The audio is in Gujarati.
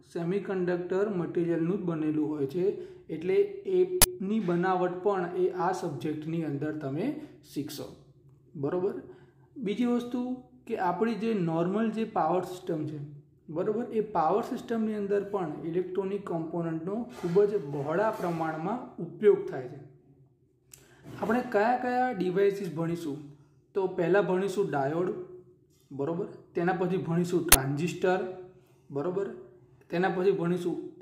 સેમિકન્ડક્ટર મટીરિયલનું જ બનેલું હોય છે એટલે એની બનાવટ પણ એ આ સબ્જેક્ટની અંદર તમે શીખશો બરાબર બીજી વસ્તુ કે આપણી જે નોર્મલ જે પાવર સિસ્ટમ છે બરાબર એ પાવર સિસ્ટમની અંદર પણ ઇલેક્ટ્રોનિક કમ્પોનન્ટનો ખૂબ જ બહોળા પ્રમાણમાં ઉપયોગ થાય છે આપણે કયા કયા ડિવાઇસીસ ભણીશું તો પહેલાં ભણીશું ડાયોડ બરાબર તેના પછી ભણીશું ટ્રાન્ઝિસ્ટર બરોબર તેના પછી ભણીશું